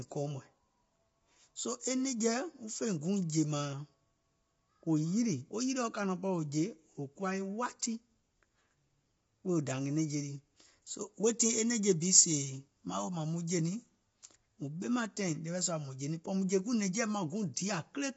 kɔɔ mɔ̀ɛ̀, soo e nɛ̀ŋjeɛ̀ muŋ fèiŋ guùŋ jè mȧȧŋ wò yilì, wo yilìɔ kanɔ̀ɔŋ kpɔ wò jè, wò kuwa wati wèè wo dȧngè nɛ̀ŋje lii, weètii e nɛ̀ŋje bi sèè maŋ woò mȧȧŋ muŋ jè niŋ, mùŋ ɓemȧŋ taìŋ ɗeweɛ̀ sua mùŋ jè niìŋ, ɓɔ̀ mùŋ jè guùŋ nɛ̀ŋjeɛ̀ maŋ guùŋ diȧ kile